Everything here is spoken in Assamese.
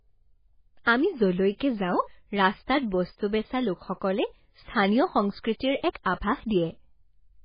আমি য'লৈকে যাওঁ ৰাস্তাত বস্তু বেচা লোকসকলে স্থানীয় সংস্কৃতিৰ এক আভাস দিয়ে।